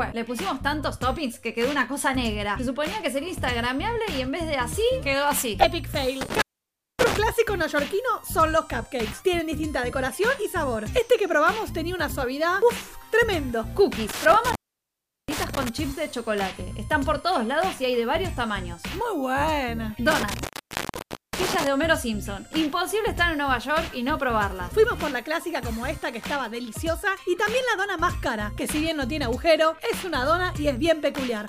Bueno, le pusimos tantos toppings que quedó una cosa negra. Se suponía que sería instagrameable y en vez de así, quedó así. Epic fail. clásico neoyorquino son los cupcakes. Tienen distinta decoración y sabor. Este que probamos tenía una suavidad... Uf, Tremendo. Cookies. chips de chocolate. Están por todos lados y hay de varios tamaños. Muy buena. de Homero Simpson. Imposible estar en Nueva York y no probarlas. Fuimos por la clásica como esta que estaba deliciosa y también la dona más cara, que si bien no tiene agujero, es una dona y es bien peculiar.